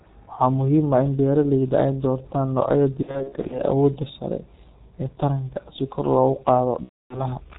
Waxaa muhiim ah in beeralayda ay doortaan noocyada digaagga leh awoodda sare ee taranka si kor loogu qaado